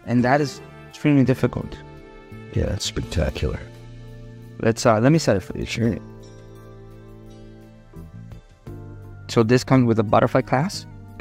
and that is extremely difficult. Yeah, it's spectacular. Let's uh, let me set it for you. Sure. So this comes with a butterfly clasp